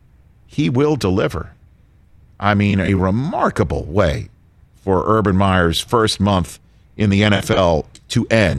he will deliver. I mean, a remarkable way for Urban Meyer's first month in the NFL to end.